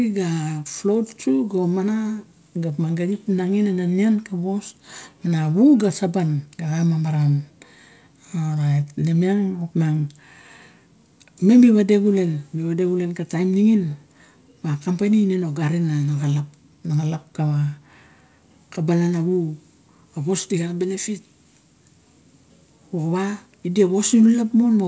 ga flout su ga omana ga miang ga xip nangin a nian ka wos na we ga saban ga xa mamaran orait nemiang opiang imem ni wade xulen mi wade xulun a kampani na ogarin na xalap na xalap ka balan awu a wos dixa benepit moxowa idi wos sinilap mon